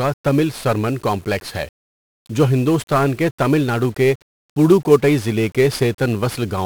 کا تمل سرمن کمپلیکس ہے جو ہندوستان کے تمل ناڈو کے پڈوکوٹئی ضلع کے سیتن وسل گاؤں